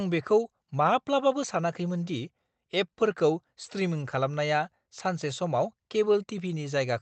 बेखौ माब्लाबाबो सानाखैमोन दि एपफोरखौ स्ट्रिमिं खालामनाया सानसे समाव केबोल टि.भि.नि जायगाखौ